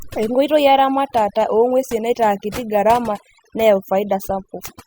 Enkoitoi eramatata oongwesi naitaa kiti garama neyau faida sapuk.